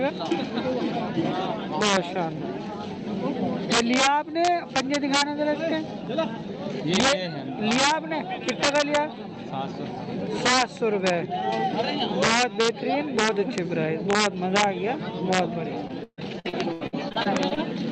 बहुत शानदार ये लिया आपने पंजे दिखाना ज़रा इसके ये लिया आपने कितने का लिया सात सौ रुपये बहुत बेहतरीन बहुत अच्छे प्राइस बहुत मज़ा आ गया बहुत बढ़िया